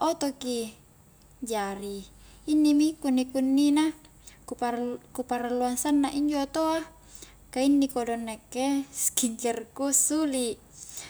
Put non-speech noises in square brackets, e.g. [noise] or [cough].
oto ki, jari inni mi kunni-kunni na, ku parallu-ku paralluang sanna injo otoa ka inni kodong nakke skincer ku [laughs] suli,